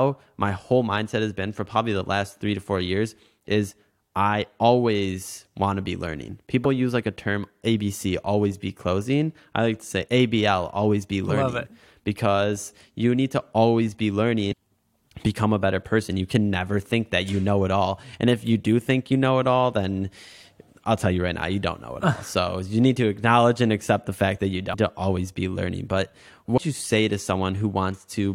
my whole mindset has been for probably the last three to four years is I always want to be learning. People use like a term ABC, always be closing. I like to say ABL, always be learning. Love it. Because you need to always be learning become a better person. You can never think that you know it all. And if you do think you know it all, then I'll tell you right now, you don't know it all. so you need to acknowledge and accept the fact that you don't to always be learning. But what would you say to someone who wants to